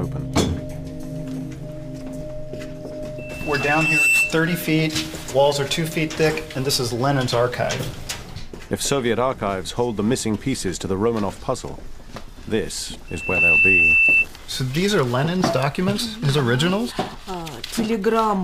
open. We're down here, it's 30 feet, walls are two feet thick, and this is Lenin's archive. If Soviet archives hold the missing pieces to the Romanov puzzle, this is where they'll be. So these are Lenin's documents, his originals? Uh, ah, Telegram.